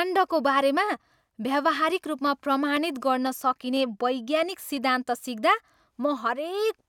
बारेमा व्यावहारिक रूपमा प्रमाणित गर्न सकिने वैज्ञानिक सिद्धान्त सिक्दा म हरेकपटक